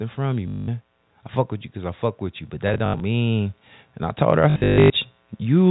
from you, man. I fuck with you because I fuck with you, but that don't mean. And I told her, I said, Bitch, you,